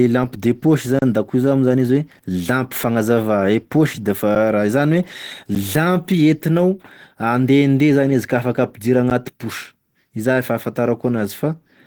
lampy de pôsy zany da akô izany zany izy oe lampy fagnazavà, e pôsy da efa raha zany oe lampy entinao handehandeha zany izy ka afaka ampidira agnaty pôsy, izà e fahafantarako anazy fa